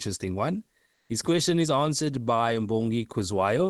interesting one. His question is answered by Mbongi Kuzwayo,